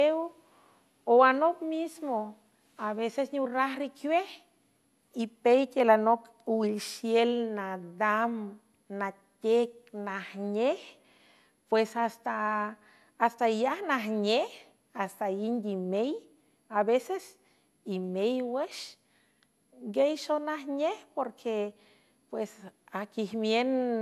o anoc mismo a veces niorraj ricuej ipey tiül anoc uwilxiel nadam naquec najnej pues hasta alaj najnej hasta ind imey a veces imey wüx nguiey xon najnej porque pues aquijmiün